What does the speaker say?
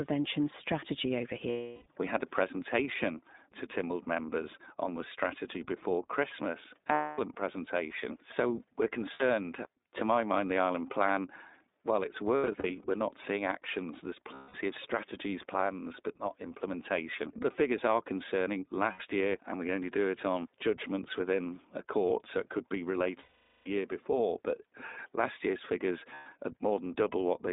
prevention strategy over here. We had a presentation to Tynwald members on the strategy before Christmas. Excellent presentation. So we're concerned. To my mind, the island plan while it's worthy, we're not seeing actions. There's plenty of strategies, plans, but not implementation. The figures are concerning. Last year, and we only do it on judgments within a court, so it could be relating year before, but last year's figures are more than double what they